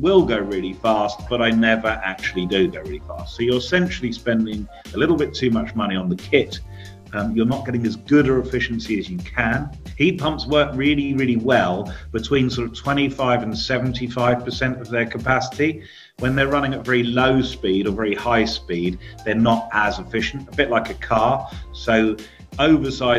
will go really fast, but I never actually do go really fast. So you're essentially spending a little bit too much money on the kit um, you're not getting as good a efficiency as you can. Heat pumps work really, really well between sort of 25 and 75% of their capacity. When they're running at very low speed or very high speed, they're not as efficient, a bit like a car. So oversizing